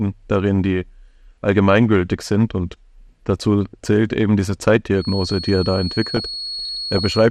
darin, die allgemeingültig sind und dazu zählt eben diese Zeitdiagnose, die er da entwickelt. Er beschreibt